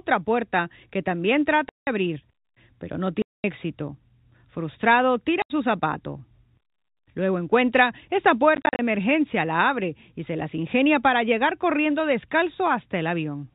otra puerta que también trata abrir, pero no tiene éxito. Frustrado, tira su zapato. Luego encuentra esta puerta de emergencia, la abre y se las ingenia para llegar corriendo descalzo hasta el avión.